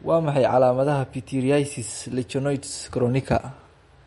Waa maxay calaamadaha pityriasis lichenoides chronica?